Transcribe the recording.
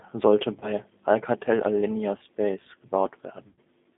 sollte bei Alcatel Alenia Space gebaut werden.